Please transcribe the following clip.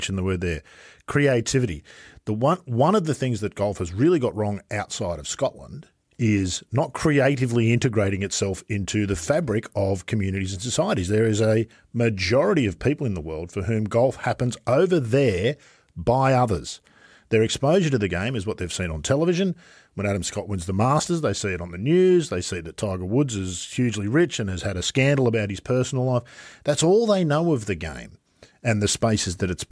mentioned the word there, creativity. The one one of the things that golf has really got wrong outside of Scotland is not creatively integrating itself into the fabric of communities and societies. There is a majority of people in the world for whom golf happens over there by others. Their exposure to the game is what they've seen on television. When Adam Scott wins the Masters, they see it on the news. They see that Tiger Woods is hugely rich and has had a scandal about his personal life. That's all they know of the game and the spaces that it's